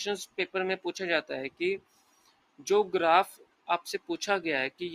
questions paper में पूछा जाता है कि जो ग्राफ आपसे पूछा गया है कि